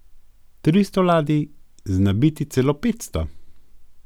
Tristo ladij, znabiti celo petsto.